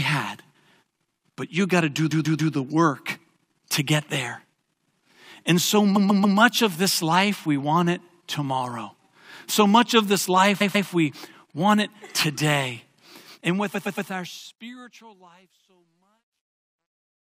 had, but you got to do the work to get there. And so much of this life, we want it tomorrow. So much of this life, we want it today. And with our spiritual life, so much of our